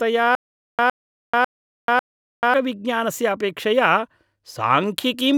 संगणकविज्ञानस्य अपेक्षया सांख्यिकीं